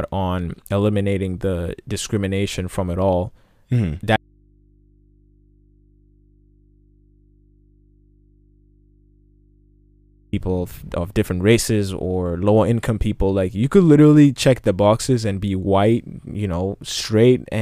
on eliminating the discrimination from it all, mm. that people of, of different races or lower income people like you could literally check the boxes and be white you know straight